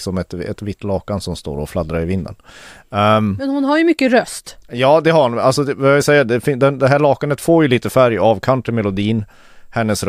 liksom ett, ett vitt lakan som står och fladdrar i vinden. Um, men hon har ju mycket röst. Ja det har hon. Alltså det, vad jag säger, det, det, här lakanet får ju lite färg av countrymelodin hennes